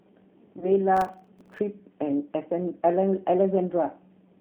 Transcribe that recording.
Vela Tripp and Alessandra